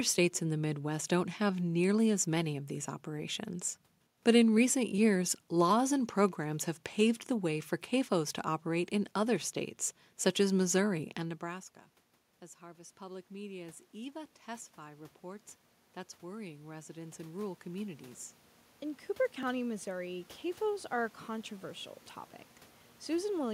states in the Midwest don't have nearly as many of these operations. But in recent years, laws and programs have paved the way for CAFOs to operate in other states, such as Missouri and Nebraska. As Harvest Public Media's Eva Tesfaye reports, that's worrying residents in rural communities. In Cooper County, Missouri, CAFOs are a controversial topic. Susan